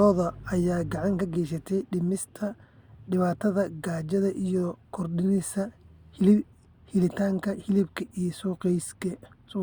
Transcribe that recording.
lo'da ayaa gacan ka geysatay dhimista dhibaatada gaajada iyadoo kordhinaysa helitaanka hilibka ee suuqyada.